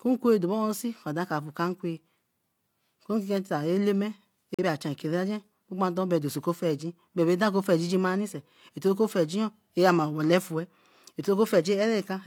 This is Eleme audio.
kunkwe doroosee afue kan nkwe okiken eta Eleme abe agen aten eka fueqin bebe dan kofieqin gigimanisee oti okofiegin yio ema elefue ele kofuegin ere ka